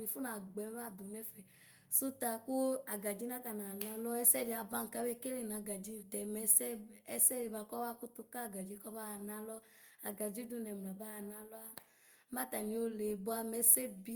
fɔnagblɛmadʋ nɛfɛ suta kun Agadzɛ nakayɛ naɖɛ ɛsɛdiaba nkaɖɛkɛlɛ nagadzɛ mɛtɛ mɛsɛ ɛsɛdi bakisɛ bɛtɛ kagadzɛ kɔbɛyɔa nɔls, Agadzɛ du nɛmla kaya nalɛ mataniole; bua mɛsɛhila